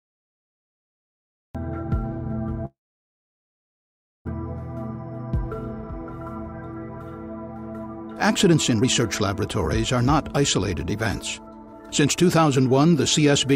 Accidents in research laboratories are not isolated events. Since 2001, the CSB